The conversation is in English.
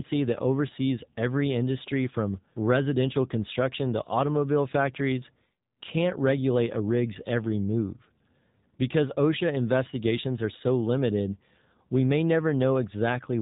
that oversees every industry from residential construction to automobile factories can't regulate a rig's every move. Because OSHA investigations are so limited, we may never know exactly